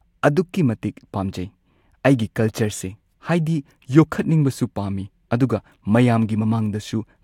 ꯑꯗꯨꯛꯀꯤ ꯃꯇꯤꯛ ꯄꯥꯝꯖꯩ ꯑꯩꯒꯤ ꯀꯜꯆꯔꯁꯦ ꯍꯥꯏꯗꯤ ꯌꯣꯈꯠꯅꯤꯡꯕꯁꯨ ꯄꯥꯝꯃꯤ ꯑꯗꯨꯒ ꯃꯌꯥꯝꯒꯤ ꯃꯃꯥꯡꯗꯁꯨ